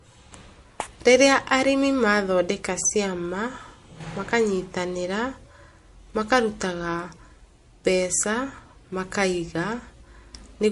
Rĩria arĩmi mathondeka ciama, makanyĩtanĩra, makarutaga mbeca makaiga,